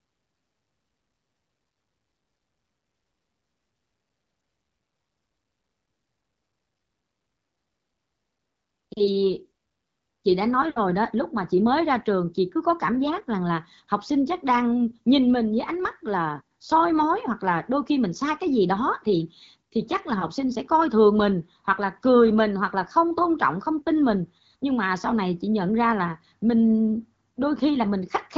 thì chị đã nói rồi đó lúc mà chị mới ra trường chị cứ có cảm giác rằng là học sinh chắc đang nhìn mình với ánh mắt là soi mói hoặc là đôi khi mình sai cái gì đó thì thì chắc là học sinh sẽ coi thường mình hoặc là cười mình hoặc là không tôn trọng không tin mình nhưng mà sau này chị nhận ra là mình đôi khi là mình khắt